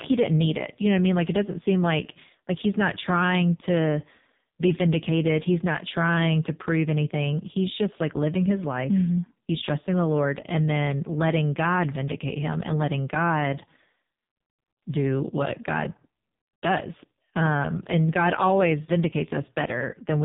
he didn't need it. You know what I mean? Like it doesn't seem like, like he's not trying to be vindicated. He's not trying to prove anything. He's just like living his life. Mm-hmm. He's trusting the Lord and then letting God vindicate him and letting God do what God does. Um, and God always vindicates us better than